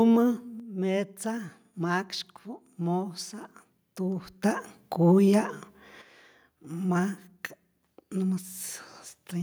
Tumä metza maksyku’ mojsa’ tujta’ kuya’ majka’